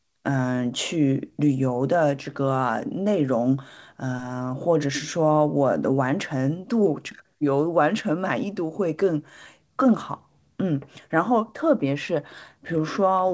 嗯，去旅游的这个内容，嗯、或者是说我的完成度，这个旅游完成满意度会更更好。嗯，然后特别是比如说